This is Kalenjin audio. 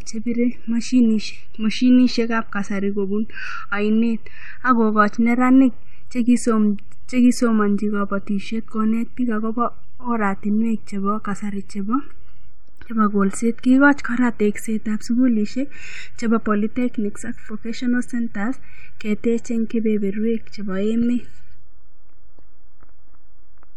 chebirei mashinishekab kasari kobun oinet akokoch neranik chekisomonji kabotishet konet biik akobo oratinwek chebo kasari chebo kolset kiikoch kora teksetab sukulishek chebo polity technics ak vocational centres ketech eng' kepeperwek chebo emet